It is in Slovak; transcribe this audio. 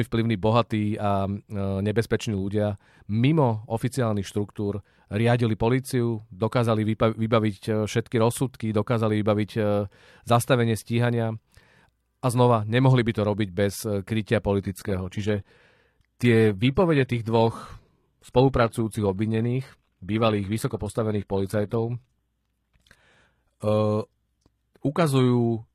vplyvní, bohatí a e, nebezpeční ľudia mimo oficiálnych štruktúr riadili policiu, dokázali vybaviť e, všetky rozsudky, dokázali vybaviť e, zastavenie stíhania a znova nemohli by to robiť bez krytia politického. Čiže tie výpovede tých dvoch spolupracujúcich obvinených, bývalých vysoko postavených policajtov, ukazujú